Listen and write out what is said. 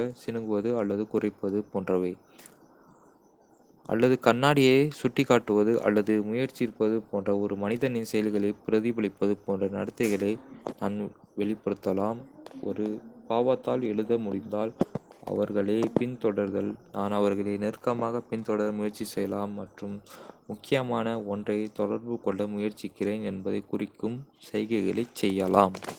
சிணுங்குவது அல்லது குரைப்பது போன்றவை) அல்லது கண்ணாடியை சுட்டிக்காட்டுவது அல்லது முயற்சிப்பது போன்ற ஒரு மனிதனின் செயல்களைப் பிரதிபலிப்பது போன்ற நடத்தைகளை நான் வெளிப்படுத்தலாம். ஒரு பாதத்தால் எழுத முடிந்தால். அவர்களைப் பின்தொடர்தல் நான் அவர்களை நெருக்கமாகப் பின்தொடர முயற்சி செய்யலாம் மற்றும் முக்கியமான ஒன்றைத் தொடர்புகொள்ள முயற்சிக்கிறேன் என்பதைக் குறிக்கும் சைகைகளைச் செய்யலாம்.